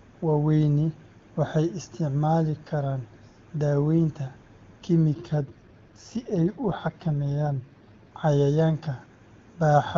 waaweyni waxay isticmaali karaan daawaynta kiimikaad si ay u xakameeyaan cayayaanka baaxadda